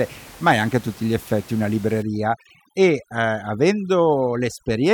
ma è anche a tutti gli effetti una libreria. E eh, avendo l'esperienza